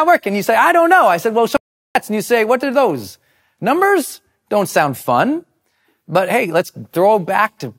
working? you say, I don't know. I said, well, show stats. And you say, what are those? Numbers don't sound fun. But hey, let's throw back to